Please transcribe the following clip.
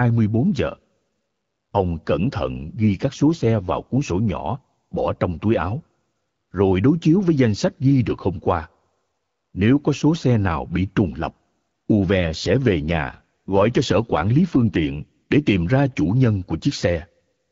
24 giờ. Ông cẩn thận ghi các số xe vào cuốn sổ nhỏ bỏ trong túi áo rồi đối chiếu với danh sách ghi được hôm qua. Nếu có số xe nào bị trùng lập, Uve sẽ về nhà gọi cho sở quản lý phương tiện để tìm ra chủ nhân của chiếc xe.